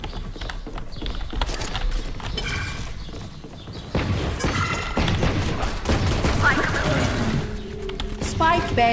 B'de